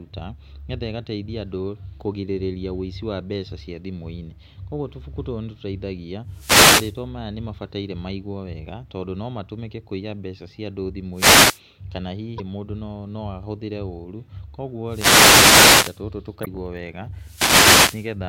aruta, nĩ getha ĩgateithia andũ kũgirĩrĩria wũici wa mbeca cia thimũ-inĩ, kuũguo tũbuku tũtũ nĩ tũteithagia no marĩtwa maya nĩ mabataire maigwo wega tondũ no mahũthĩke kũiya mbeca cia andũ thimũ-inĩ kana hihi mũndũ no ahũthĩre ũru, koguo rĩ nĩ wega tũratathi ta tũtũ tũkaigwo wega, nĩ getha